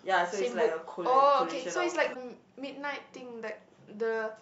same book oh okay so is like midnight thing that the